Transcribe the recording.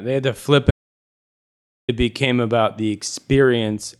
They had to flip it became about the experience